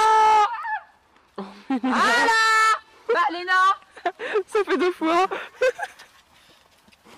Attention Voilà Bah, Léna Ça fait deux fois